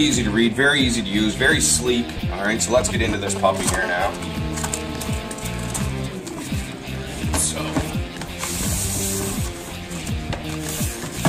easy to read, very easy to use, very sleek. All right, so let's get into this puppy here now. So.